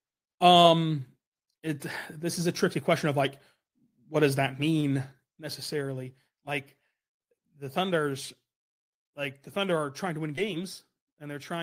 Um, it this is a tricky question of like, what does that mean necessarily? Like, the Thunder's, like the Thunder are trying to win games and they're trying